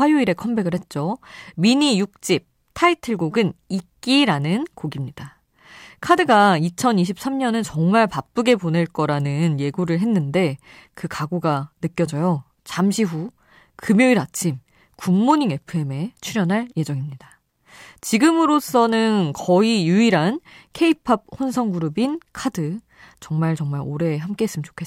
화요일에 컴백을 했죠. 미니 6집 타이틀곡은 이기라는 곡입니다. 카드가 2023년은 정말 바쁘게 보낼 거라는 예고를 했는데 그 각오가 느껴져요. 잠시 후 금요일 아침 굿모닝 FM에 출연할 예정입니다. 지금으로서는 거의 유일한 케이팝 혼성 그룹인 카드. 정말 정말 오래 함께 했으면